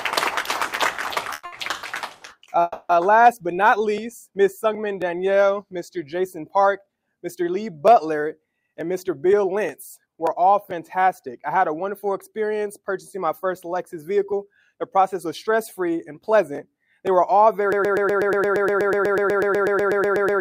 Uh, last but not least, Ms. Sungman Danielle, Mr. Jason Park, Mr. Lee Butler, and Mr. Bill Lentz were all fantastic. I had a wonderful experience purchasing my first Lexus vehicle. The process was stress free and pleasant. They were all very